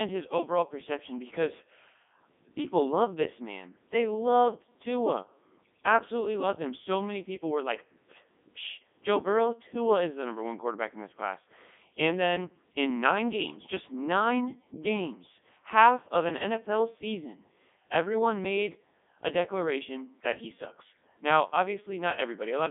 his overall perception because people love this man. They loved Tua. Absolutely loved him. So many people were like, psh, Joe Burrow, Tua is the number one quarterback in this class. And then in nine games, just nine games, half of an NFL season, Everyone made a declaration that he sucks. Now, obviously, not everybody. A lot